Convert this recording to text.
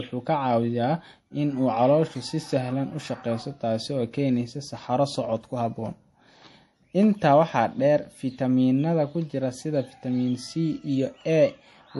waxay ka caawisaa in calooshu si sahlan u shaqeyso, taasoo keenaysa saxaro socod habboon. Intaa waxaa dheer, fiitamiinnada ku jira sida fiitamiin C iyo A